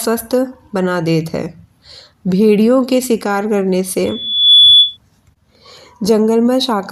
स्वस्थ्य बना देत हैं। भेड़ियों का शिकार करने से जंगल में शाकाहारी